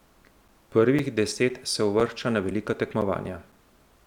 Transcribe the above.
Prvih deset se uvršča na velika tekmovanja.